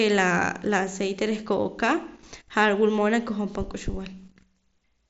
laa la aceite reh kooka ja'ar wulmood nakojom pan k'uxb'al